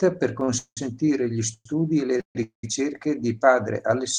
per consentire gli studi e le ricerche di padre